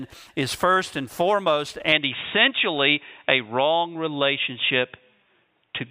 is first and foremost and essentially a wrong relationship to